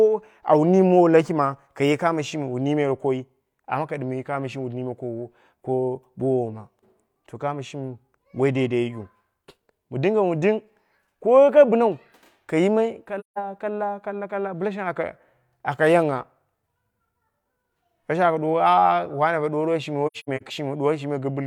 an nim mowa laki ma, ka ye kamo shimi wu nimeye koi. Amma ka ye kamo shimi wu nime ko ko duwowo ma. To kamo shimi woi daidai yu. Mu dinge mu ding, ko wo kai binau, kai yimai kalla, kalla, kalla, kalla bla shang aka yangha. Bo shang aa wane ɗuwa ɗuwa shima woshi yimai kushimw, duwa shi yimai giɓil